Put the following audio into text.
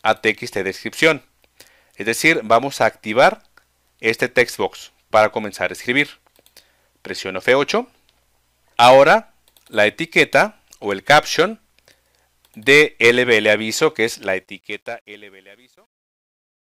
a TXT descripción. Es decir, vamos a activar este text box, para comenzar a escribir. Presiono F8. Ahora la etiqueta o el caption de LBL aviso, que es la etiqueta LBL aviso, va